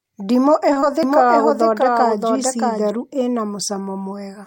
Ndimũ ĩhũthĩkaga gũthondeka njuici theru ĩna mũcamo mwega